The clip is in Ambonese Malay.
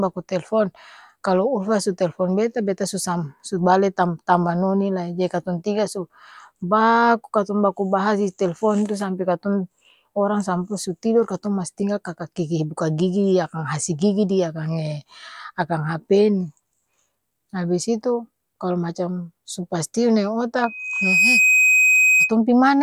baku telfon kalo ulfa su telfon beta beta su sam su bale tam tamba noni lai jadi katong tiga su, baku katong bahas di telfon tu sampe katong orang samua su tidor katong masi tinggal kaka kiki buka gigi di hasi gigi di akang akang hape ni, abis itu kalo macam su pastiu nae otak, he katong pi mana